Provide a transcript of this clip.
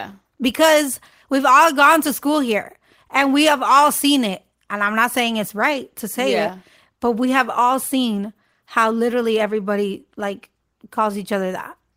Because we've all gone to school here and we have all seen it. And I'm not saying it's right to say yeah. it, but we have all seen how literally everybody like calls each other that.